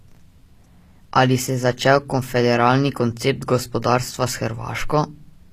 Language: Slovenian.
Ali se je začel konfederalni koncept gospodarstva s Hrvaško?